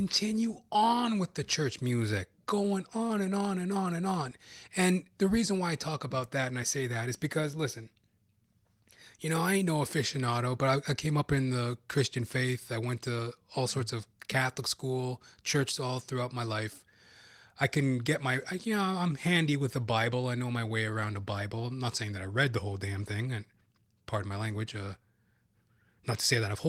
continue on with the church music, going on and on and on and on. And the reason why I talk about that and I say that is because, listen, you know, I ain't no aficionado, but I, I came up in the Christian faith. I went to all sorts of Catholic school, church all throughout my life. I can get my, I, you know, I'm handy with the Bible. I know my way around a Bible. I'm not saying that I read the whole damn thing, and pardon my language. Uh, not to say that I've